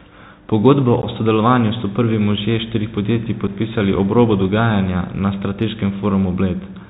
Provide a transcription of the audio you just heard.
Pogodbo o sodelovanju so prvi možje štirih podjetij podpisali ob robu dogajanja na Strateškem forumu Bled.